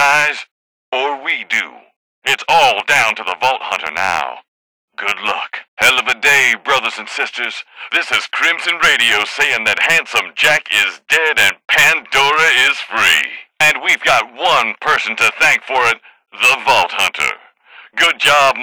dies, or we do. It's all down to the Vault Hunter now. Good luck. Hell of a day, brothers and sisters. This is Crimson Radio saying that Handsome Jack is dead and Pandora is free. And we've got one person to thank for it the Vault Hunter. Good job,